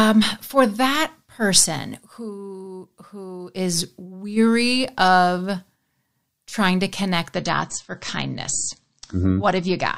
um, for that person who who is weary of trying to connect the dots for kindness, Mm-hmm. What have you